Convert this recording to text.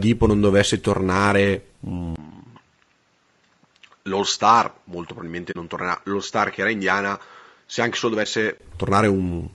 Oladipo non dovesse tornare Mm. l'All Star molto probabilmente non tornerà, l'All Star che era indiana, se anche solo dovesse tornare un